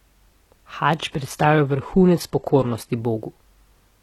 Hadž predstavlja vrhunec pokornosti Bogu.